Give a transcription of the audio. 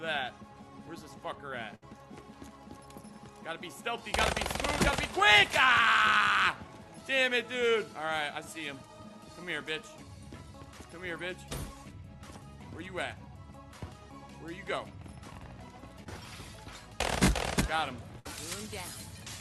that. Where's this fucker at? Gotta be stealthy, gotta be smooth, gotta be quick! Ah! Damn it, dude. All right, I see him. Come here, bitch. Come here, bitch. Where you at? Where you go? Got him. down.